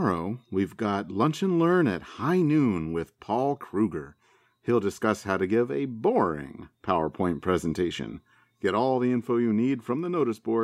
tomorrow we've got Lunch and Learn at high noon with Paul Kruger. He'll discuss how to give a boring PowerPoint presentation. Get all the info you need from the notice board